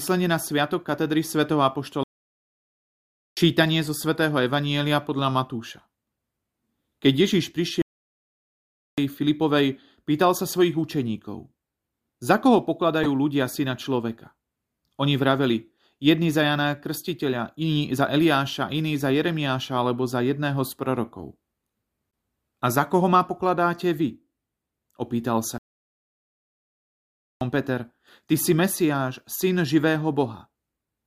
Zamyslenie na sviatok katedry svätého Apoštola Čítanie zo svätého Evanielia podľa Matúša. Keď Ježiš prišiel Filipovej, pýtal sa svojich učeníkov. Za koho pokladajú ľudia syna človeka? Oni vraveli, jedni za Jana Krstiteľa, iní za Eliáša, iní za Jeremiáša alebo za jedného z prorokov. A za koho ma pokladáte vy? Opýtal sa Peter, ty si Mesiáš, syn živého Boha.